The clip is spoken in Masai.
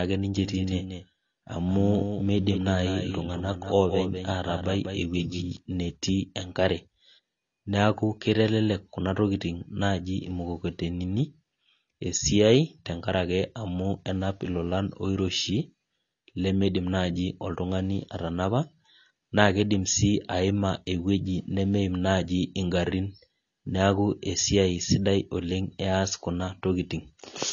naake teine amu meidim nai iltung'anak openy atabai ewueji netii enkare. Neeku kitelelek kuna tokiting naji emukokotenini esiai tenkaraki amu enap ilolan oiroshi, lemeidim naji oltung'ani atanapa, na kidim si aima ewueji nemeim naji igarrin. Neeku esiai sidai oleng ees kuna tokiting.